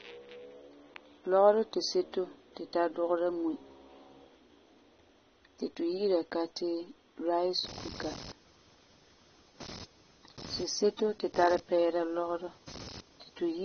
lɔgerɔ tuseto ti tu tara dugera mui ti tu yi'ira ka ti raasi kuuka, si seto ti tu tara pɛɛra lɔgerɔ ti tu